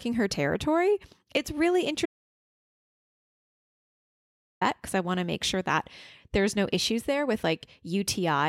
her territory. It's really interesting. vet because I want to make sure that there's no issues there with like UTIs